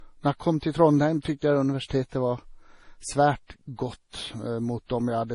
jeg kom til Trondheim, tykte jeg at universitetet var svært godt mot dem jeg hadde